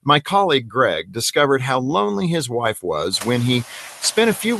My colleague Greg discovered how lonely his wife was when he spent a few